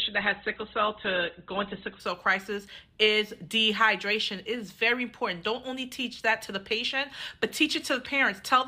that has sickle cell to go into sickle cell crisis is dehydration. It is very important. Don't only teach that to the patient, but teach it to the parents. Tell